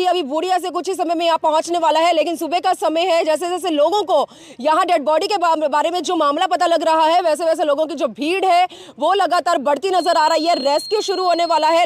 अभी बुढ़िया से कुछ ही समय में यहाँ पहुंचने वाला है लेकिन सुबह का समय है जैसे जैसे लोगों को यहाँ डेड डेड बॉडी के बारे में जो मामला पता लग रहा है वैसे वैसे लोगों की जो भीड़ है वो लगातार बढ़ती नजर आ रही है रेस्क्यू शुरू होने वाला है